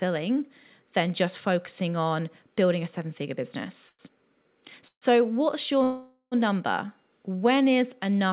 fulfilling than just focusing on building a seven figure business so what's your number when is enough